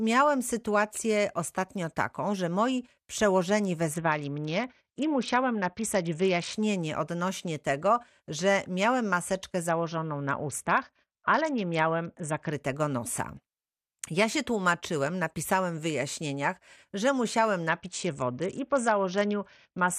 Miałem sytuację ostatnio taką, że moi przełożeni wezwali mnie i musiałem napisać wyjaśnienie odnośnie tego, że miałem maseczkę założoną na ustach, ale nie miałem zakrytego nosa. Ja się tłumaczyłem, napisałem w wyjaśnieniach, że musiałem napić się wody i po założeniu